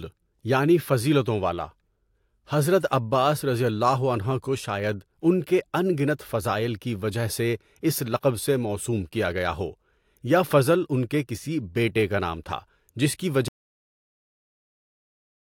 یعنی فضیلتوں والا، حضرت عباس رضی اللہ عنہ کو شاید ان کے انگنت فضائل کی وجہ سے اس لقب سے موسوم کیا گیا ہو یا فضل ان کے کسی بیٹے کا نام تھا جس کی وجہ